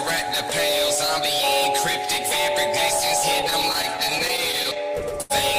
the pale zombie cryptic fabric glistens hit them like the nail. Veins